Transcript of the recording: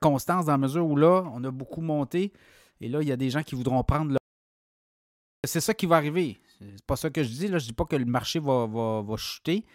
circonstances dans la mesure où là, on a beaucoup monté. Et là, il y a des gens qui voudront prendre leur c'est ça qui va arriver? C'est pas ça que je dis. Là, je dis pas que le marché va, va, va chuter.